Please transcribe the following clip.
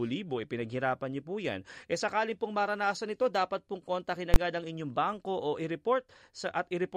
libo-libo. Ipinaghirapan eh, niyo po yan. E sakaling pong maranasan ito, dapat pong kontakin agad ang inyong bangko o i-report sa, at i-report